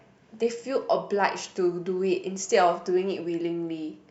they feel obliged to do it instead of do it willingly